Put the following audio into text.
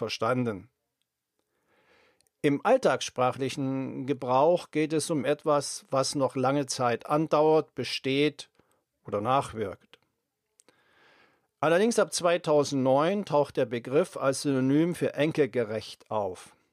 verstanden. Im alltagssprachlichen Gebrauch geht es um etwas, was noch lange Zeit andauert, besteht oder nachwirkt. Allerdings ab 2009 taucht der Begriff als Synonym für enkelgerecht auf.